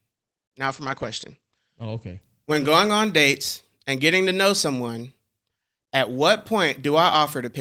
Now for my question. Oh, okay. When going on dates and getting to know someone, at what point do I offer to pick